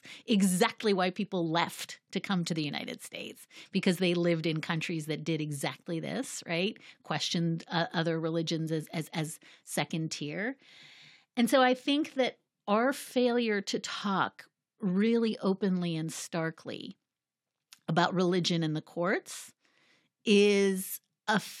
exactly why people left to come to the United States because they lived in countries that did exactly this, right? Questioned uh, other religions as as as second tier. And so I think that our failure to talk really openly and starkly about religion in the courts is a